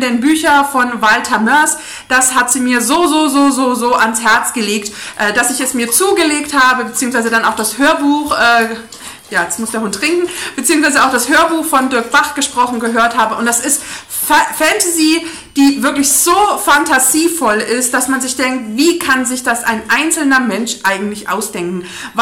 Bücher von Walter Mörs. Das hat sie mir so, so, so, so, so ans Herz gelegt, äh, dass ich es mir zugelegt habe, beziehungsweise dann auch das Hörbuch äh, ja, jetzt muss der Hund trinken, beziehungsweise auch das Hörbuch von Dirk Bach gesprochen gehört habe. Und das ist Fantasy, die wirklich so fantasievoll ist, dass man sich denkt, wie kann sich das ein einzelner Mensch eigentlich ausdenken?